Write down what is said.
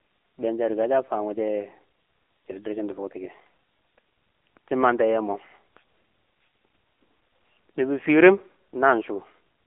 ɪng been sha rika sha fam wɪ shɛ shɪdɪ nɪndɪrsɪn dɪ fʊktʊkɛ, shɪ məngdɛ yɛ mɔɔ, nɪbɪ fɪrɪm nəngshʊ,